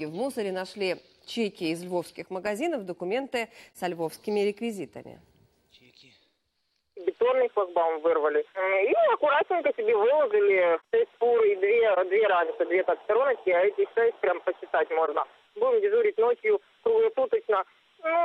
В мусоре нашли чеки из львовских магазинов, документы со львовскими реквизитами. Чеки. Бетонный шлагбаум вырвали. И аккуратненько себе выложили шесть фур и две, две разницы, две так стороночки, а эти шесть прям посчитать можно. Будем дежурить ночью круглосуточно. Ну,